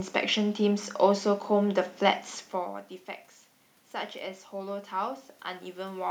inspection teams also comb the flats for defects such as hollow tiles uneven